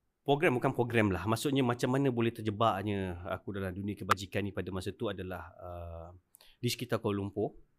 program bukan program lah maksudnya macam mana boleh terjebaknya uh, aku dalam dunia kebajikan ni pada masa tu adalah uh, di sekitar Kuala Lumpur